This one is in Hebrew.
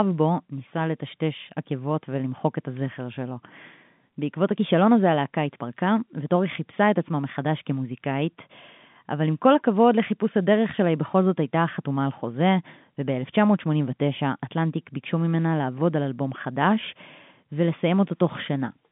בו ניסה לטשטש עקבות ולמחוק את הזכר שלו. בעקבות הכישלון הזה הלהקה התפרקה, וטורי חיפשה את עצמה מחדש כמוזיקאית, אבל עם כל הכבוד לחיפוש הדרך שלה, היא בכל זאת הייתה חתומה על חוזה, וב-1989 אטלנטיק ביקשו ממנה לעבוד על אלבום חדש ולסיים אותו תוך שנה.